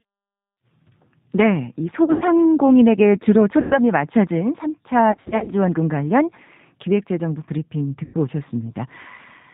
네, 이 소상공인에게 주로 초점이 맞춰진 3차 재난지원금 관련 기획재정부 브리핑 듣고 오셨습니다.